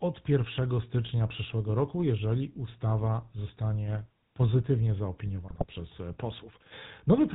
od 1 stycznia przyszłego roku, jeżeli ustawa zostanie pozytywnie zaopiniowana przez e, posłów. Nowy